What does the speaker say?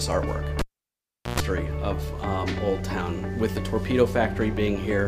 artwork. history of um, Old Town, with the Torpedo Factory being here,